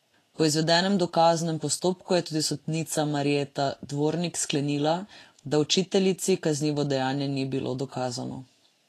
Po izvedenem dokaznem postopku je tudi sodnica Marjeta Dvornik sklenila, da učiteljici kaznivo dejanje ni bilo dokazano.